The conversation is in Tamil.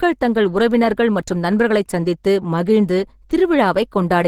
மக்கள் தங்கள் உறவினர்கள் மற்றும் நண்பர்களைச் சந்தித்து மகிழ்ந்து திருவிழாவை